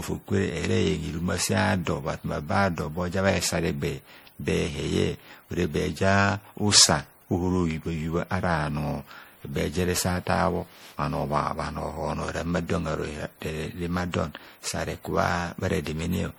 hofokwere ere yen irumasa hido bhatumaba bha dor boja bha hesare egba beye ora egba ja usa ohoro yubhayubha ara bhanor, egba jere satar bhor ramadon ramadon sareku bha rademene